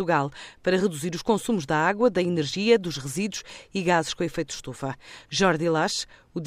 Portugal, para reduzir os consumos da água, da energia, dos resíduos e gases com efeito estufa. Jordi Lasch, o